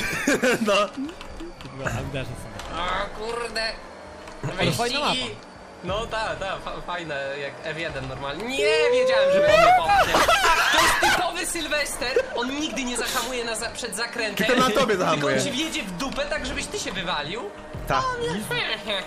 No. Chyba, a uderzę sobie. O kurde. Ale fajna mapa. No tak, tak, fa fajne, jak F1 normalnie. Nie wiedziałem, że będzie popnie. To jest typowy Sylwester, on nigdy nie zahamuje na za przed zakrętem. Kiedy na tobie zahamuje. Tylko on ci wjedzie w dupę, tak żebyś ty się wywalił. Tak.